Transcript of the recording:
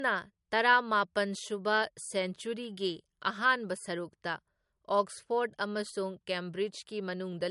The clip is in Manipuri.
ꯇꯔꯥꯃꯥꯄꯟꯁꯨꯕ ꯁꯦꯟꯆ꯭ꯋꯔꯤꯒꯤ ꯑꯍꯥꯟꯕ ꯁꯔꯨꯛꯇ ꯑꯣꯛꯁꯐꯣꯔꯗ ꯑꯃꯁꯨꯡ ꯀꯦꯝꯕ꯭ꯔꯤꯖꯀꯤ ꯃꯅꯨꯡꯗ